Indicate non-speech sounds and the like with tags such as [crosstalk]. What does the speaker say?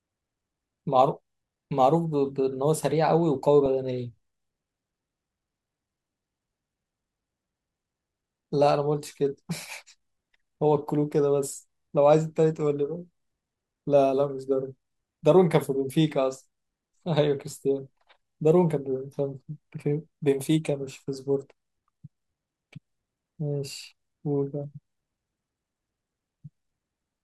معروف معروف ب- بان هو سريع قوي وقوي بدنيا لا انا ما قلتش كده [laughs] هو الكلو كده بس لو عايز التاني تقول لي بقى لا لا مش دارون دارون كان في بنفيكا اصلا [laughs] ايوه كريستيانو دارون كان بن- كان في بنفيكا مش في سبورت ماشي قول بقى